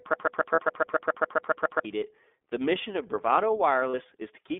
need it, the mission of Bravado Wireless is to keep